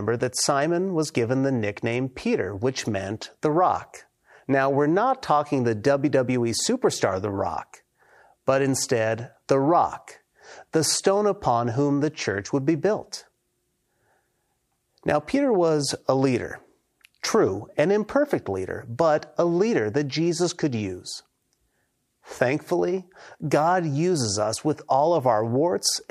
that Simon was given the nickname Peter, which meant the rock. Now, we're not talking the WWE superstar, The Rock, but instead, the rock, the stone upon whom the church would be built. Now, Peter was a leader, true, an imperfect leader, but a leader that Jesus could use. Thankfully, God uses us with all of our warts